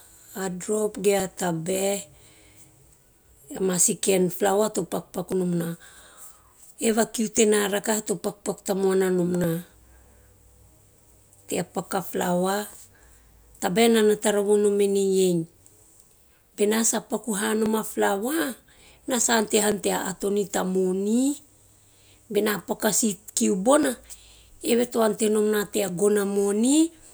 ge a tabae, ama si kaen fawa to pakupaku tamoana nom nan, eve a kiu tena rakaha to pakupaku tamoana nom nan, tea paku a flawa tabae enana tana vonomen bena sa paku hanom a flawa, ena sa ante hanom tea ato ni ta moni. A si kiu bona, eve to antanom na tea gono a moni